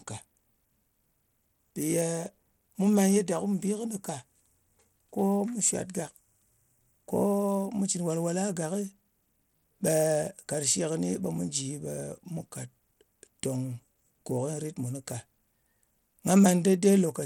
ka. Mpi ye mu man yadda kum bi kɨnɨ ka. Ko mu shwat gak, ko mu cɨn walwala gakɨ, ɓe karshe kɨni ɓe mu ji ɓe mu kàt tòng kò ko nyɨ rit mun ka. Nga man dede